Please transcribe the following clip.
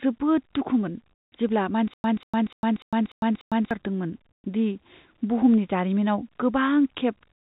जोबोद दुखुमोन जेब्ला मानसिफोरा जोगारदोंमोन दि बुहुमनि जारिमिनाव गोबांखेब